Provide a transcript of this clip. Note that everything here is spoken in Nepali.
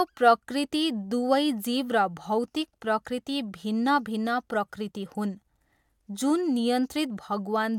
प्रकृति, दुवै जीव र भौतिक प्रकृति भिन्न भिन्न प्रकृति हुन्, जुन नियन्त्रित भगवानद्वारा